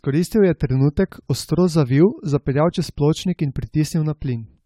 Izkoristil je trenutek, ostro zavil, zapeljal čez pločnik in pritisnil na plin.